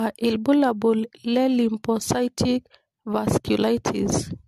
ibulabul le Lymphocytic vasculitis?